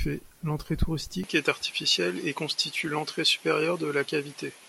effet, l'entrée touristique est artificielle et constitue l'entrée supérieure de la cavité.